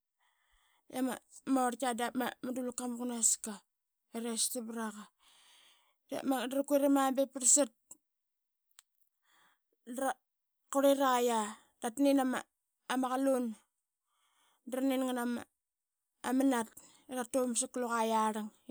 I ama orltkia da ma dulka ma qunaska i restam vraqa de magat dra kurama ba vrlsat da qurlira ya da tanin ama qalun da ranin ngnama nat i ratuvam sak luqa yarlang